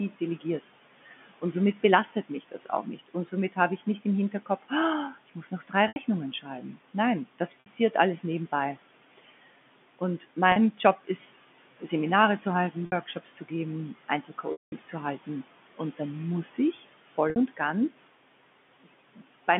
delegiert. Und somit belastet mich das auch nicht. Und somit habe ich nicht im Hinterkopf, oh, ich muss noch drei Rechnungen schreiben. Nein, das passiert alles nebenbei. Und mein Job ist, Seminare zu halten, Workshops zu geben, Einzelcoachings zu halten. Und da muss ich voll und ganz beim